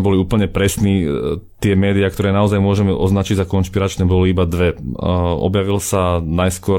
boli úplne presní, e, tie médiá, ktoré naozaj môžeme označiť za konšpiračné, boli iba dve. O, e, objavil sa najskôr